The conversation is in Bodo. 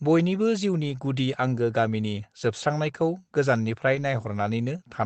बयनिबो जीउनि गुदि आंगो गामिनि जोबस्त्रांनायखौ गोजाननिफ्राय नाइहरनानैनो